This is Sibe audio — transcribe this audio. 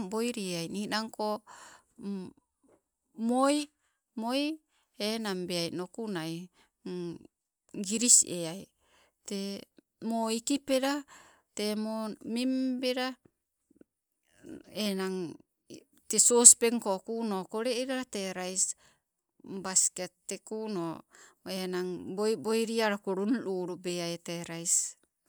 boilieai, ninang ko moi, moi enang beai nukunai, giris eai te moo ikipela te moo mimbela enang, te sospengko kuuno kole ela te rais, basket te kuuno enang boiboili alako lulubeai tee rais